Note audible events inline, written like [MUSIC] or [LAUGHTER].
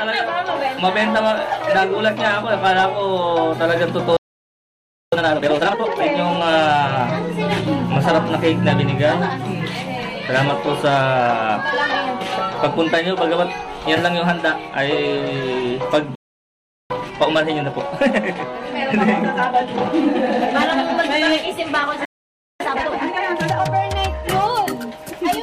talaga, ba? Mabenta. mabenta. Nagulat niya ako. Eh. Akala ko talagang totoo na na ano. Pero salamat po sa inyong... Uh, masarap na cake na binigay. Ano, ano Salamat po sa pagpunta nyo. Bagamat yan lang yung handa ay pag paumanhin nyo na po. Meron pa [LAUGHS] sa Sabado. Parang mag-isim ba ako sa Sabado? Ano kaya? Sa offer